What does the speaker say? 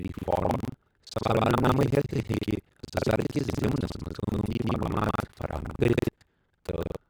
form, سوال نامَہٕ ہیتھ ہٮ۪کہِ زرٕ كِس ضِمنس منز قٲمتی معلوٗمات فراہم کٔرِتھ، تہٕ